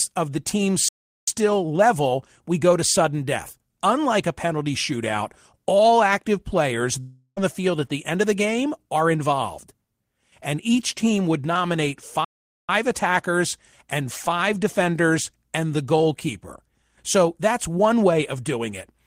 of the team still level, we go to sudden death. Unlike a penalty shootout, all active players, on the field at the end of the game, are involved. And each team would nominate five attackers and five defenders and the goalkeeper. So that's one way of doing it.